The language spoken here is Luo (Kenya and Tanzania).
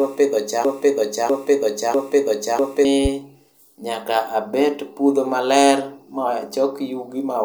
ni nyaka abet puodho maler machok yugi